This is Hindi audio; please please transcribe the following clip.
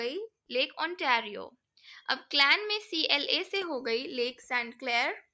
गई लेक ऑन्टेरियो अब क्लैन में सी एल ए से हो गई लेक सेंट क्लेयर